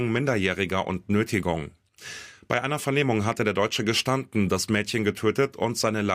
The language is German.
Minderjähriger und Nötigung. Bei einer Vernehmung hatte der Deutsche gestanden, das Mädchen getötet und seine